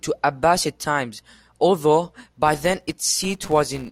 into Abbasid times, although by then its seat was in